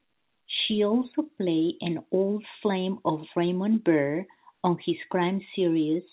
She also played an old flame of Raymond Burr on his crime series